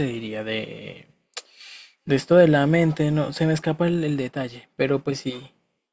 diría? De, de esto de la mente, no, se me escapa el, el detalle, pero pues sí.